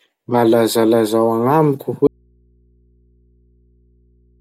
Mba lazalazao agnamiko hoe